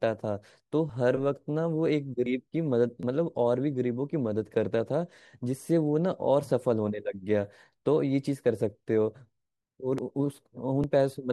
था तो हर वक्त ना वो एक गरीब की मदद मतलब और भी गरीबों की मदद करता था जिससे वो ना और सफल होने लग गया तो ये चीज कर सकते हो और उ- उस उन पैसे